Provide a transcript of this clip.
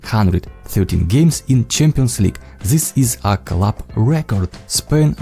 113 games in Champions League. This is a club record. Spain